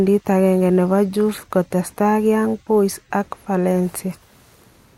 kuundit agenge nebo Juve ketesta Young Boys ak Valencia.